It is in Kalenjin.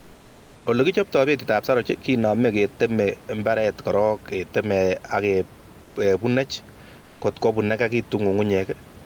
Olekipchoptoi ketitan saroch kiname keteme imbaret korok , keteme ak kebunech kotkobununuketuk ng'ung'unyek ,